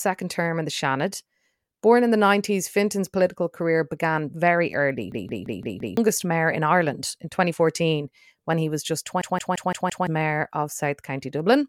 second term in the Seanad. Born in the 90s, Fintan's political career began very early youngest mayor in Ireland in 2014, when he was just 22, mayor of South County Dublin.